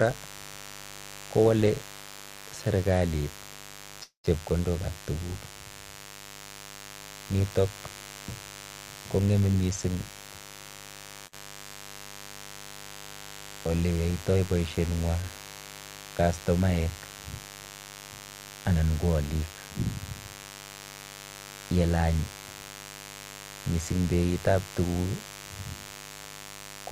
kowole serikalit chepkondokap tuguk. Nitok kowole mising oleyoitoi boisheng'wa castomaek anan ko alik. Yelany mising beitap tuguk